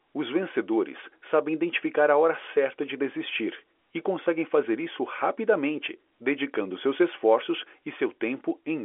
Os vencedores sabem identificar a hora certa de desistir e conseguem fazer isso rapidamente, dedicando seus esforços e seu tempo em